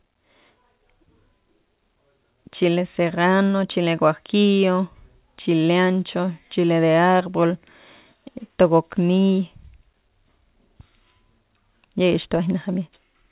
chile serrano, chile guajillo, chileancho, chile de arbol, tëko'ok ni'iy yëyëch dun ajtyë në jamyëchpë.